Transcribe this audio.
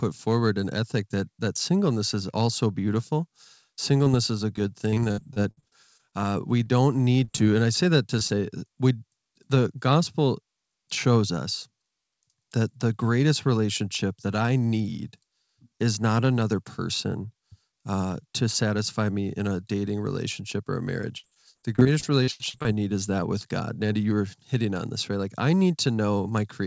put forward an ethic that that singleness is also beautiful. Singleness is a good thing that that uh, we don't need to. And I say that to say we the gospel shows us that the greatest relationship that I need is not another person uh, to satisfy me in a dating relationship or a marriage the greatest relationship I need is that with God. Naty, you were hitting on this, right? Like, I need to know my